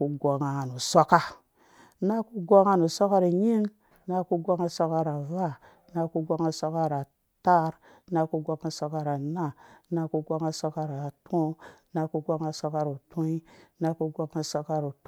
gonga skoka na soka naku gɔnga soka ru nyi kaku gonga soka ru avaa naka na anaa naku gɔga sɔka na atɔɔ naka gonga soka ru onyi maku gɔngsa soka ru